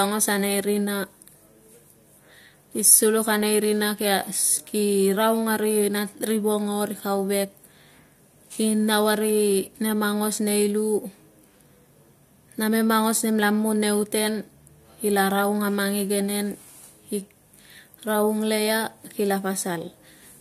na nei rine ki suluk na nei rina kiraing na ri na vongo nem la mun neu ten kila raung a man igenen ki raungle ia kila pasal.